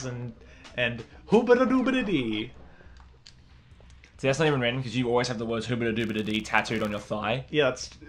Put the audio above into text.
you know. and and hoobada See, that's not even random because you always have the words hoobada doobada dee tattooed on your thigh. Yeah, that's